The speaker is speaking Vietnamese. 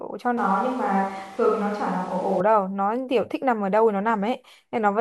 ổ cho nó nhưng mà thường thì nó chả nằm ổ ổ đâu nó kiểu thích nằm ở đâu thì nó nằm ấy nên nó